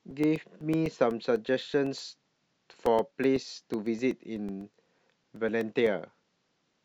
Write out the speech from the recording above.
Give Me Some suggestions For Places to visit in Valletta